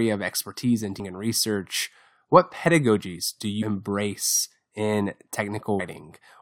of expertise in teaching and research. What pedagogies do you embrace in technical writing,